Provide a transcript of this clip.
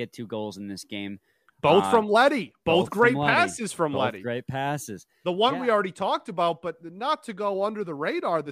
had two goals in this game. Both uh, from Leddy. Both, both great from Leddy. passes from both Leddy. Great passes. The one yeah. we already talked about, but not to go under the radar, the